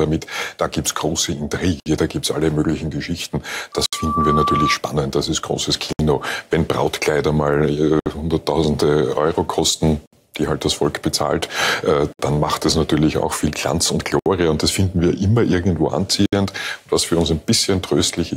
damit. Da gibt es große Intrige, da gibt es alle möglichen Geschichten. Das finden wir natürlich spannend. Das ist großes Kino. Wenn Brautkleider mal Mal äh, hunderttausende Euro kosten, die halt das Volk bezahlt, äh, dann macht es natürlich auch viel Glanz und Glorie und das finden wir immer irgendwo anziehend. Was für uns ein bisschen tröstlich